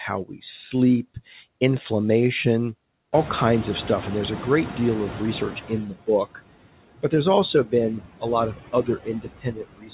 how we sleep, inflammation, all kinds of stuff. And there's a great deal of research in the book. But there's also been a lot of other independent research